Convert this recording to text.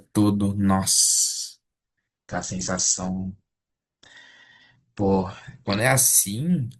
todo. Nossa, aquela sensação. Pô, quando é assim,